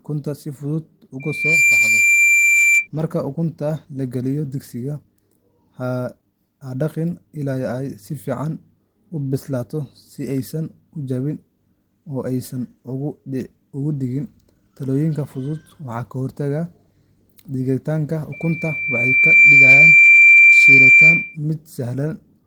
ukunta si fudud uga soo baxdo. Marka ukunta la geliyo digsiga, ha dhaqaaqin ilaa ay si fiican u bislaato si aysan u jajabin oo aysan uga dhegin. Talooyinkan fudud waxay ka hortagaan dhegitaanka ukunta waxayna ka dhigaan shiiliddu mid sahlan